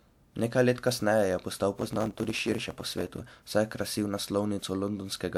Nekaj let kasneje je postal poznan tudi širše po svetu, saj je krasil naslovnico londonskega